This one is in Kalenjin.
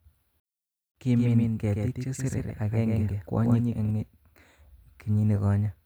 Kimiin ketik chesire agenge kwonyiik en kenyit nigonye